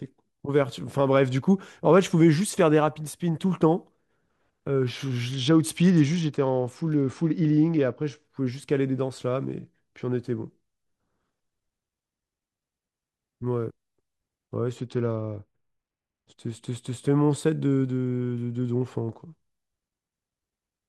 couverture. Enfin bref, du coup, en fait, je pouvais juste faire des rapid spins tout le temps. Euh, je- je- j'outspeed et juste j'étais en full, full healing et après, je pouvais juste caler des danses là, mais puis on était bon. Ouais. Ouais, c'était la... c'était c'était- c'était- c'était mon set de, de, de, de d'enfant, quoi.